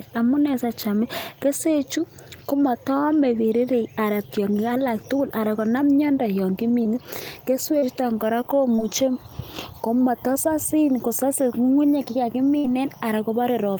amune asiachame, keswechu komataome anan tiong'ik alak tugul anan konam miondo yon kimine. Keswechuto kora komuche komotsosin kosose ng'ung'unyek che kagimichi anan kobore